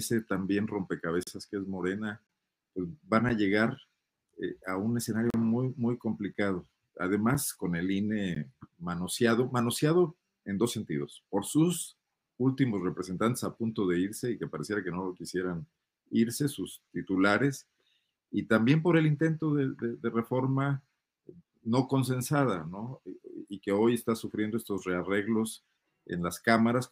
ese también rompecabezas que es Morena, pues van a llegar eh, a un escenario muy, muy complicado. Además, con el INE manoseado, manoseado en dos sentidos, por sus últimos representantes a punto de irse y que pareciera que no quisieran irse, sus titulares, y también por el intento de, reforma no consensada, ¿no? Y, que hoy está sufriendo estos rearreglos en las cámaras,